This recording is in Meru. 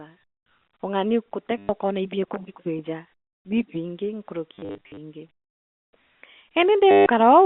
ung’ani gutega ukona ii biiku bikwija bibingi nkuruki ee bingi indi ndigukarou